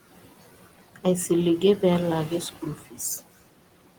Aisiligie peealaaki school fees.